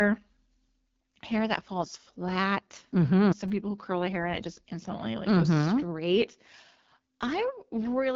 hair that falls flat. Mm-hmm. Some people who curl their hair and it just instantly like goes mm-hmm. straight. I really